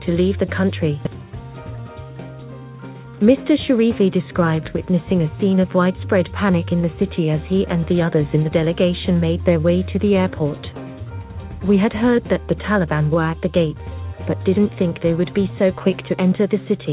to leave the country. Mr. Sharifi described witnessing a scene of widespread panic in the city as he and the others in the delegation made their way to the airport. We had heard that the Taliban were at the gates, but didn't think they would be so quick to enter the city.